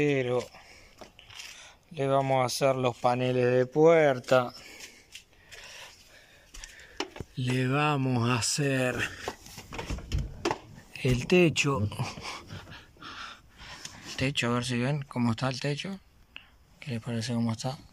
le vamos a hacer los paneles de puerta, le vamos a hacer el techo, techo, a ver si ven cómo está el techo, ¿qué les parece cómo está?